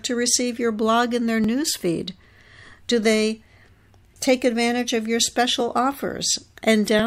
to receive your blog in their newsfeed? Do they take advantage of your special offers and